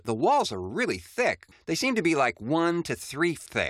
the walls are really thick. They seem to be like one to three thick,